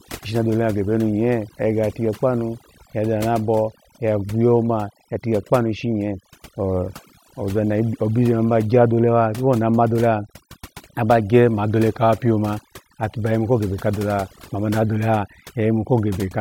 shini adolunu ya gebe ni nye agege ya tiga kpanu ya danu abo ya yo ma, ya tiga kpanu ishi nye oh oh zani owobize mani ba gye doleha owo na ma doleha, aba gye kamo adoleha piyoma, aki ba yimu ko gebe kadoleha, mama ni adoleha ya yimu ko gebe